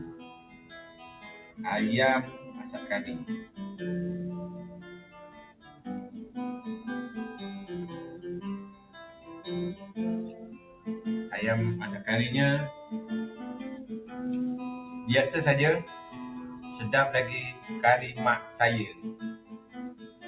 ayam masak kari ayam masak karinya biasa saja sedap lagi kari mak saya